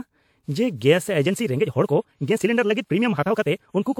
ᱡᱮ gas agency ᱨᱮᱸᱜᱮᱡᱽ ᱦᱚᱲᱠᱚ ᱜᱮᱥ ᱥᱤᱞᱤᱱᱰᱟᱨ ᱞᱟᱹᱜᱤᱫ ᱯᱨᱤᱢᱤᱭᱟᱢ ᱦᱟᱛᱟᱣ ᱠᱟᱛᱮ ᱩᱱᱠᱩ ᱠᱚ